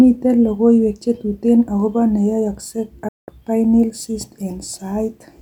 Miten logoywek chetuten akobo neyoiyokse pineal cyst eng' saait